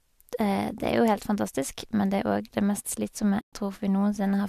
Det er jo helt fantastisk, men det er òg det mest slitsomme tror vi noensinne har